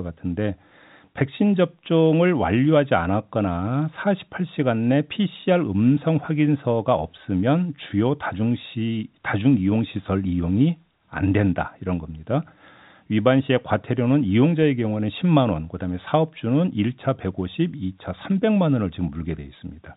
같은데 백신 접종을 완료하지 않았거나 48시간 내 PCR 음성 확인서가 없으면 주요 다중시 다중 이용 시설 이용이 안 된다 이런 겁니다. 위반 시에 과태료는 이용자의 경우는 10만 원, 그다음에 사업주는 1차 150, 2차 300만 원을 지금 물게 돼 있습니다.